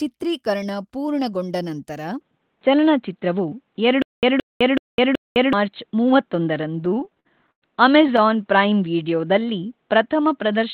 ಚಿತ್ರೀಕರಣ ಪೂರ್ಣಗೊಂಡ ನಂತರ, ಚಲನಚಿತ್ರವು ಎರಡು ಮಾರ್ಚ್ ಮೂವತ್ತೊಂದರಂದು ಅಮೆಜಾನ್ ಪ್ರೈಮ್ ವೀಡಿಯೊದಲ್ಲಿ ಪ್ರಥಮ ಪ್ರದರ್ಶನಗೊಂಡಿತು.